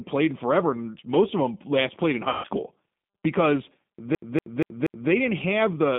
played in forever. And most of them last played in high school because they didn't have the